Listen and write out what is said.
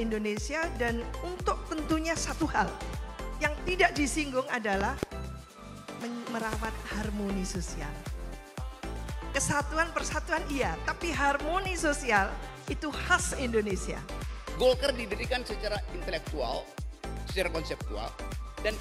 Indonesia dan untuk tentunya satu hal yang tidak disinggung adalah merawat harmoni sosial kesatuan persatuan iya, tapi harmoni sosial itu khas Indonesia. Golkar didirikan secara intelektual, secara konseptual, dan